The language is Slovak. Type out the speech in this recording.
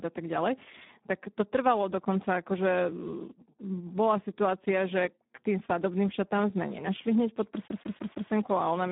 a tak ďalej, tak to trvalo dokonca, akože bola situácia, že k tým svadobným šatám sme nenašli hneď pod prsenkou a ona mi